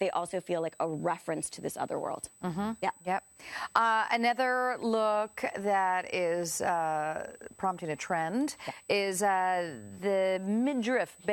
they also feel like a reference to this other world. Mm -hmm. Yeah. Yep. Uh, another look that is uh, prompting a trend yeah. is uh, the midriff